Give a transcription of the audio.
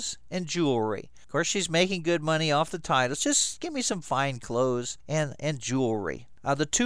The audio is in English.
and jewelry course, she's making good money off the titles. Just give me some fine clothes and, and jewelry. Uh, the two